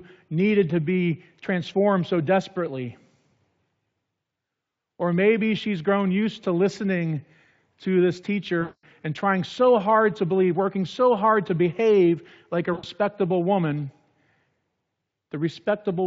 needed to be transformed so desperately or maybe she's grown used to listening to this teacher and trying so hard to believe, working so hard to behave like a respectable woman, the respectable